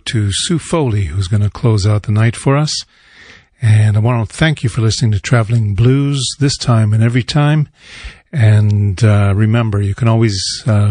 to Sue Foley, who's going to close out the night for us. And I want to thank you for listening to Traveling Blues this time and every time. And uh, remember, you can always uh,